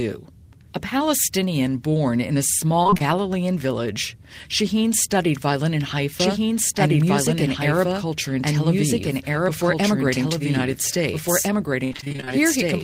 two. A Palestinian born in a small Galilean village, Shaheen studied violin in Haifa and music and Arab culture in Tel Aviv before emigrating to the United States. Here he completed